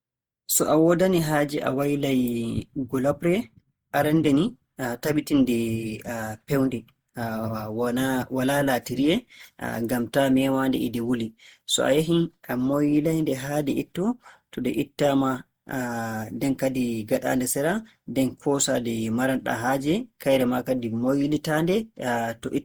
So a woodani haaje a waylay gulafre, arannde ni, tabitin nde feewnde, walaa laatiriye. Ngam taa meemaande e nde wuli. So a yahii a moylay-nde haa nde ittoo, to nde ittaama nden kadi gaɗaande sera. Nden kadi koosaa nde maran-ɗaa haaje kayre maa kadi moylitaande to